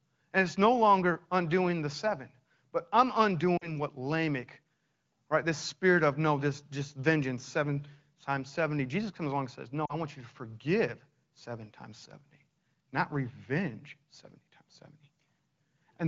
And it's no longer undoing the seven but I'm undoing what Lamech, right? This spirit of no, just, just vengeance, seven times 70. Jesus comes along and says, No, want you to forgive seven times 70, not revenge 70 times 70. And